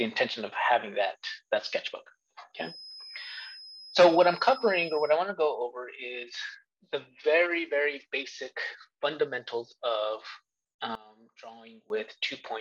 the intention of having that, that sketchbook, okay? So what I'm covering or what I wanna go over is the very, very basic fundamentals of um, drawing with two-point